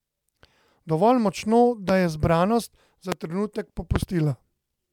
Dovolj močno, da je zbranost za trenutek popustila.